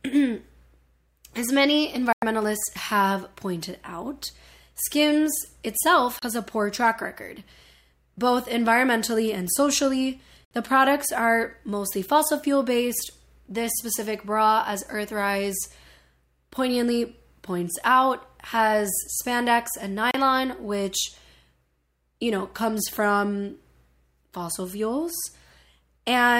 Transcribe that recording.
as many environmentalists have pointed out, Skims itself has a poor track record. Both environmentally and socially, the products are mostly fossil fuel based this specific bra, as Earthrise poignantly points out, has spandex and nylon, which, you know, comes from fossil fuels.